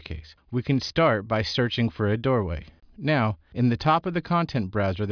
staircase. We can start by searching for a doorway. Now, in the top of the content browser, there